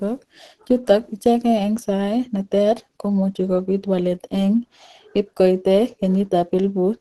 lokok chutok ichekee eng sai ne ter komuchi kopit walet eng ip koite kenyit ab elupu